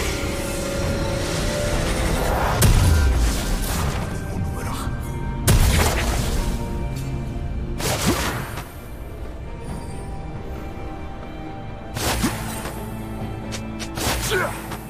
Yeah.